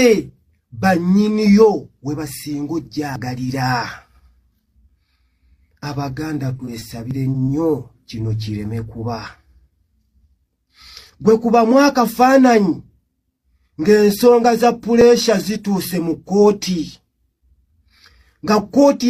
bannyiniyo we basinga ojjagalira abaganda twesabire nnyo kino kireme kuba gwe kubamu akafaananyi ng'ensonga za puleesya zituuse mu kkooti nga kkooti